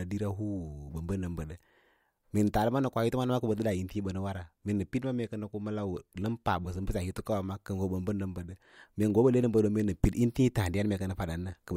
bəd dilrawa’no huuu, mee taatə mana nə koa hitwa’na kə bə nəda intii ɓə nə wava mee nə pid nə ko ma lau unən pa ɓəsə mbə seyaskawa kə ngə hii ɓən bəd nən ɓəd ɗən mee ɓə le nə bəɗoo mee nə pid m tiĩ tǎǎdiyan mee nə fadanə kə bə